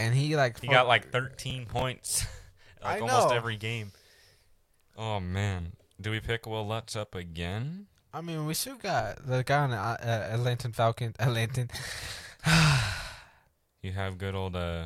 he like he got like 13 points, like I almost every game. Oh man, do we pick Wil Lutz up again? I mean, we still got the guy on the uh, uh Falcon. Atlanta. you have good old uh,